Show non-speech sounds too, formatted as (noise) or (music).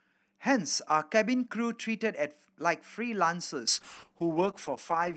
hence are cabin crew treated (unintelligible) like freelancers who work for five